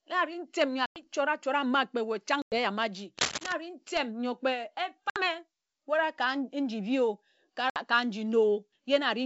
na ari ntem n̄yo chort-achort āma kpe weh chan̄ eyam aji na ari ntem n̄yo kpe e famē wura ka nji îbi o ka nji nno o ye na ari